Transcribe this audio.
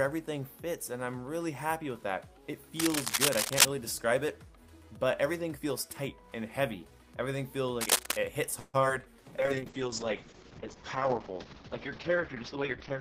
Everything fits, and I'm really happy with that. It feels good. I can't really describe it, but everything feels tight and heavy. Everything feels like it, it hits hard. Everything feels like it's powerful. Like your character, just the way your character